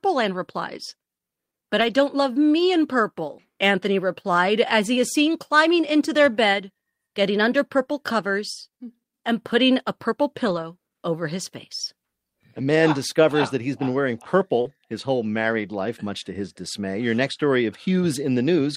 Anne replies. But I don't love me in purple, Anthony replied as he is seen climbing into their bed, getting under purple covers, and putting a purple pillow over his face. A man discovers that he's been wearing purple his whole married life, much to his dismay. Your next story of hues in the news